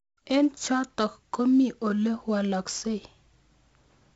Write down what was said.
Eng' chotok ko mii ole walaksei